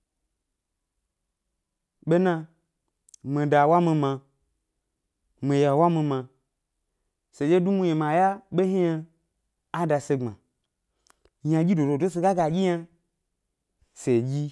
ɓena mi ʻda wa mi ma, mi ʻya wa mi ma, seɗye du muhni ma ya ʻɓe hni yna, á da se gbma, ynaɗyi dododo se ga ga ɗyi yna se ɗyi,